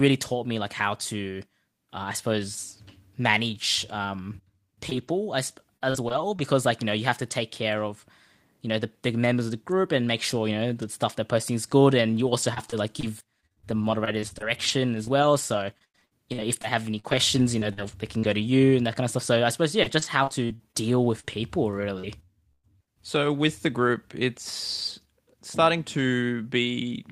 really taught me like how to, uh, I suppose, manage um, people as as well because like you know you have to take care of you know the, the members of the group and make sure you know the stuff they're posting is good and you also have to like give the moderators direction as well so you know if they have any questions you know they they can go to you and that kind of stuff so i suppose yeah just how to deal with people really so with the group it's starting to be